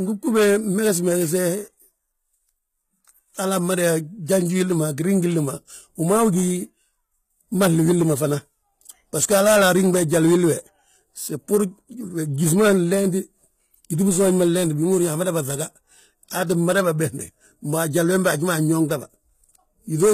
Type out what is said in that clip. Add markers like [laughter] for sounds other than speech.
ngúgube mmeesi meese, halaa mmada yaa njanj willi ma giriŋi gilli ma, wu ma wi gí, mahli willi ma fana. Bbasgo halaa ariŋ be jali willi we, [unintelligible] gyíŧi ma nleenti, gyíŧi bisoonj ma nleenti bigi a húri amada bà ŧaga. Aa ttin madabà besnde, mbo a jali wembe, haji ma unyoontebà, yíŧoo